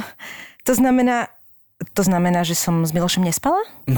To znamená, to znamená, že som s Milošom nespala? No